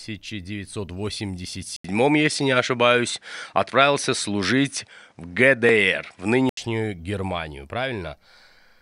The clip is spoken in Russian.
1987, если не ошибаюсь, отправился служить в ГДР, в нынешнюю Германию, правильно?